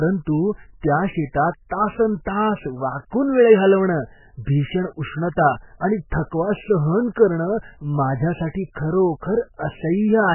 परंतु त्या शेतात तासन्तास वाकून वेळ घालवणं, भीषण उष्णता आणि थकवा सहन करणं, माझ्यासाठी खरोखर असह्य